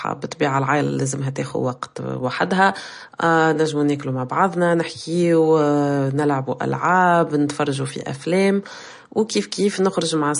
الصحاب بطبيعة العائلة لازمها تاخوا وقت وحدها نجم نأكلوا مع بعضنا نحكي و نلعبوا ألعاب نتفرجوا في أفلام وكيف كيف نخرجو مع